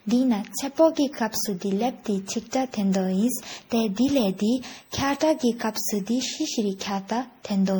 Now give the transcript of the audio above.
དེ་ན་ཆེཔོའི་གི་ཁ་བ་སྐུར་བལྟབ་ཅེག་ཏ། ཐེང་དོ་ཨིན་ཐེས་ལེ་དེ་ལེ་ཁ་ཏ་གི་ཁ་བ་སྐུར།